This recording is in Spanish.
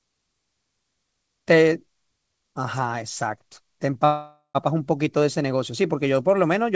Te, ajá, exacto. Te empapas un poquito de ese negocio. Sí, porque yo por lo menos,